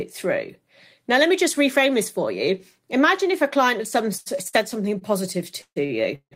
it through. Now, let me just reframe this for you. Imagine if a client had some, said something positive to you.